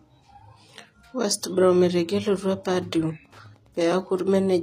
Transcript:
West Brom etegelutwa Pardew piaku ormenejai.